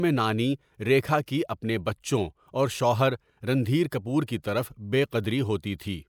میں نانی، ریکھا کی اپنے بچوں اور شوہر، رندھیر کپور کی طرف بے قدری ہوتی تھۍ۔